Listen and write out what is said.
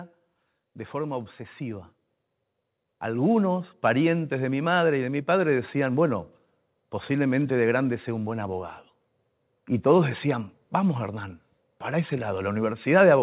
de forma obsesiva. Algunos parientes de mi madre y de mi padre decían, bueno, posiblemente de grande sea un buen abogado. Y todos decían, vamos Hernán, para ese lado, la universidad de